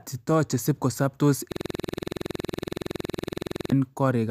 chesibkosoptos en koriikab